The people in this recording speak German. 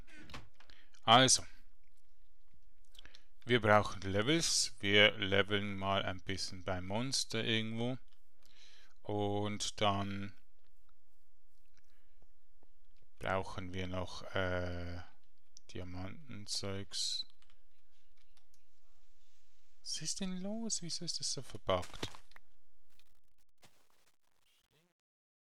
Also. Wir brauchen Levels. Wir leveln mal ein bisschen beim Monster irgendwo. Und dann brauchen wir noch äh, Diamantenzeugs. Was ist denn los? Wieso ist das so verpackt? Schlimm, wie das immer